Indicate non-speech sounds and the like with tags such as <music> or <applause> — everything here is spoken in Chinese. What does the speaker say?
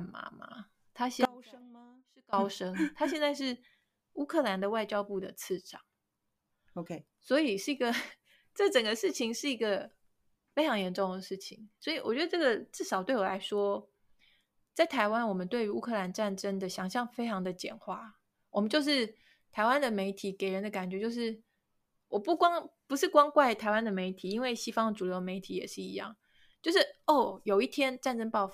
嘛吗？他高高升，他现在是。乌克兰的外交部的次长，OK，所以是一个 <laughs> 这整个事情是一个非常严重的事情，所以我觉得这个至少对我来说，在台湾我们对于乌克兰战争的想象非常的简化，我们就是台湾的媒体给人的感觉就是，我不光不是光怪台湾的媒体，因为西方主流媒体也是一样，就是哦，有一天战争爆